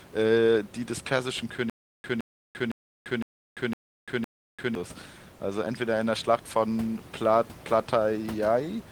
äh, die des persischen Königs Christus. Also entweder in der Schlacht von Pla Plataiai